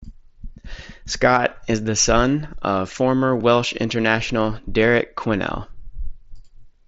Scott is the son of former Welsh international Derek Quinnell.